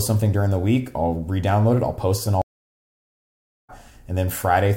something during the week, I'll re download it, I'll post and I'll and then Friday